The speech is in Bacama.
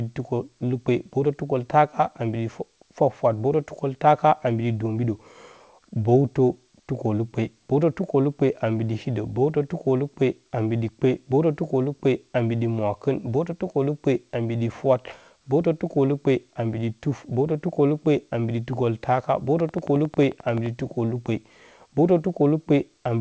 tukolukpa, bəwtə tukoltaka a mbɨdɨ fwafwat, bəwtə tukoltaka a mbɨɗɨ dombɨɗə, bəwtə tukolukpe. Bəwtə tukelukpe a mbɨɗɨ hidə, bəntə tukolukpe a mbɨɗɨ kpe, bəwtə tukolukpe a mbɨɗɨ mwakɨn, bəwtə tukolukpe a mbipusɗɨ fwat, bəwtə tukelukpe a mbɨɗɨ tuf, bəwwtə tukdukpe a mbɨɗɨ tukoltaka, bəwtə tukolukpe ɓəwtə tukolukpe a